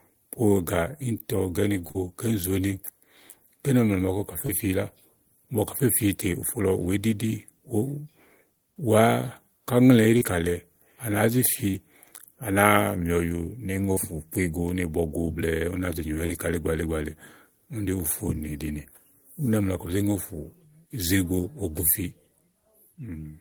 po ègà íìntɔ, ègà ínigo, ègà íìnzòònì, ègà ínìmàamla màa ɔwɔ kɛ̀ fé fíi lá, ígbɔ ɔwɔ kɛ fé fìi tè ùfù lɔ wèé ɖíɖí oh wàá áŋká ŋlɛ íɖìkà lèe ɔwɛ á nàá zi fìi, à nàáa mì ɔyu ni éèé ŋe ùfù kpí go úni éyi bɔgo blɛ̀ɛ ú náa ze nyìwɛ íɖìkà lèe ígbaleè ígbaleè ́uni ɖí ùfù nìɖinè ú ná mla kɔ bu zé ŋe ùfù ìzrigboò ú gofi, úni